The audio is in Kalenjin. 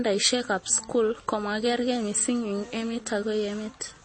Kalendaishekab skul komakerke mising eng emet akoi emet